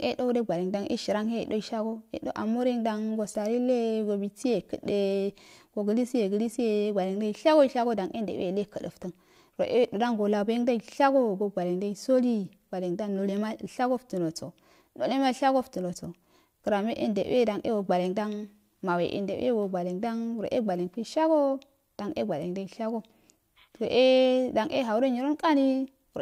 yedoure gwalen yashur amhe yedoishaso almor engdam go sarulengdan go bisuye kədede go galgsə ye gələsig gwalengdan shago ishagoo don e ndeuwe yelu yekə dəftan wre e wedon gwalengdan shago so laboingadonai shago gwalengdan boli gwalengdan nolemai shago tanoso nalemai shago naso grameye e ndewe so gwale ngdan mawe e ndeuwe go gwalengdam wre e gwalenkun ishhago dan e gwalengdan ishago wre e dan e aure nyurorikani